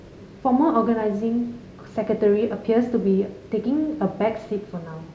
former Organising Secretary appears to be taking a back seat for now